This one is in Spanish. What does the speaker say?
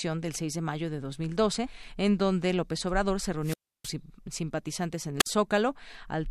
del 6 de mayo de 2012 en donde López Obrador se reunió simpatizantes en Zócalo al